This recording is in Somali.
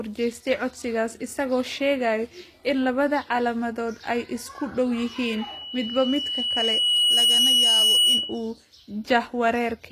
horjeestay codsigaas isagoo sheegay in labada calaamadood ay isku dhow yihiin midba midka kale lagana yaabo in uu jahwareer